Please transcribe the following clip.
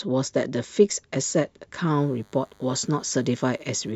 was that the fixed asset count report was not certified as